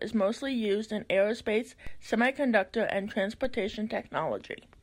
is mostly used in aerospace, semiconductor and transportation technology.